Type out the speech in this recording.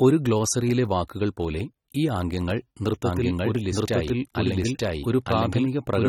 ഒരു ഗ്ലോസറിയിലെ വാക്കുകൾ പോലെ, ഈ ആംഗ്യങ്ങൾ നൃത്തത്തിൽ ഒരു ലിസ്റ്റായി അല്ലെങ്കിൽ ഒരു പ്രാഥമിക